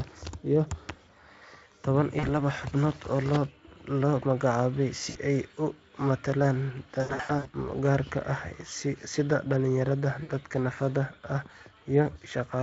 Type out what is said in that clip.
iyo laba iyo toban xubnood oo la magacaabay si ay u matalaan danaha gaarka ah sida dhalinyarada, dadka naafada ah, iyo shaqaalaha